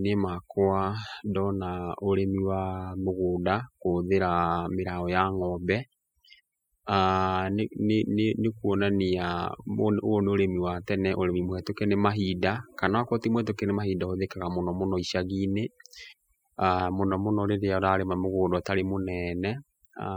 makwa ndona ũrĩmi wa mũgũnda kũhũthĩra mĩraũ ya ng'ombe, nĩ kuonania ũyũ nĩ ũrĩmi wa tene, ũrĩmi mũhĩtũke nĩ mahinda kana okorwo ti mũhĩtũke nĩ mahinda ũhũthĩkaga mũno mũno icagi-inĩ. Mũno mũno rĩrĩa ũrarĩma mũgũnda ũtarĩ mũnene.